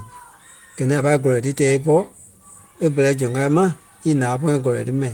Gɛ ni a pâi gɔlɔi ti tɛɛ ípɔ e ɓɛlɛ soŋ kao ma ílaa pɔ̃yɛ gɔlɔi ti ma.